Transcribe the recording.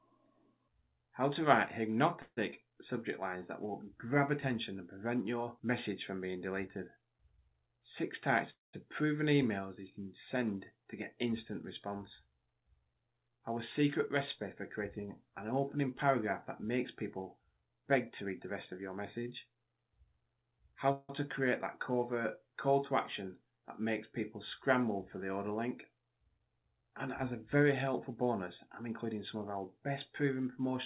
How to write hypnotic subject lines that will grab attention and prevent your message from being deleted. Six types of proven emails you can send to get instant response. Our secret recipe for creating an opening paragraph that makes people beg to read the rest of your message how to create that covert call to action that makes people scramble for the order link. And as a very helpful bonus, I'm including some of our best proven promotional